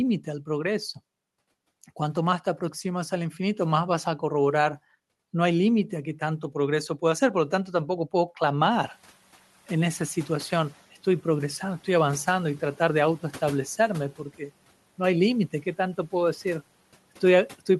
límite al progreso. Cuanto más te aproximas al infinito, más vas a corroborar, no hay límite a qué tanto progreso puedo hacer, por lo tanto tampoco puedo clamar en esa situación, estoy progresando, estoy avanzando y tratar de autoestablecerme porque no hay límite, ¿qué tanto puedo decir? Estoy,